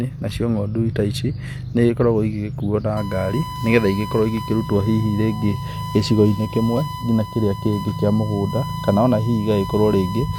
nacio ng'ondu ta ici nĩ igĩkoragwo igĩgĩkuo na ngari nĩ getha igĩkorwo igĩkĩrutwo hihi rĩngĩ gĩcigo-inĩ kĩmwe ngina kĩrĩa kĩngĩ kĩa mũgũnda. Kana ona hihi gũgagĩkorwo rĩngĩ